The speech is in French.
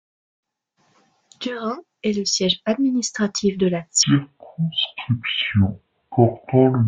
Düren est le siège administratif de la circonscription portant le